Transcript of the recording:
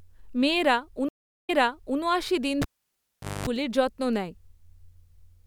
মেয়েরা উনআশি দিন বীজগুলির যত্ন নেয়।